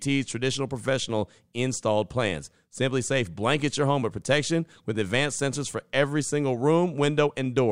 traditional professional installed plans. SimpliSafe blankets your home with protection with advanced sensors for every single room, window, and door.